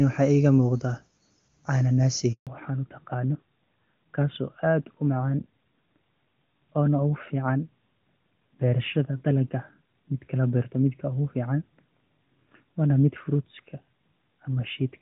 waxa iga muqdah, cananasi an utaqano kaso aad u macan oo na ugufican beceshda dalka midka la beertoh midka ugu fican Wana mid fruit ka amah sheegta